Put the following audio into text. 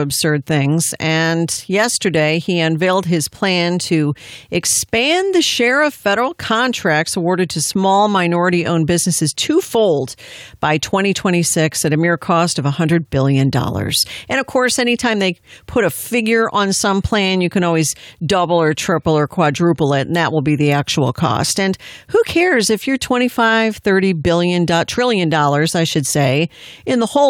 absurd things. And yesterday, he unveiled his plan to expand the share of federal contracts awarded to small minority owned businesses twofold by 2026 at a mere cost of $100 billion. And of course, anytime they put a figure on some plan, you can always double or triple or quadruple it, and that will be the actual cost. And who cares if you're 25, 30 billion, trillion dollars, I should say, in the whole